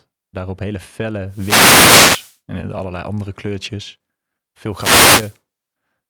daarop hele felle witte letters en allerlei andere kleurtjes. Veel grafieken.